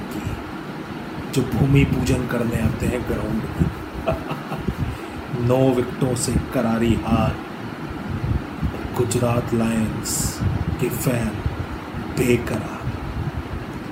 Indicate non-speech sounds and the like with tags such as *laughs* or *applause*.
की जो भूमि पूजन करने आते हैं ग्राउंड में *laughs* नौ विकेटों से करारी हार गुजरात लायंस डिफेम बेकरार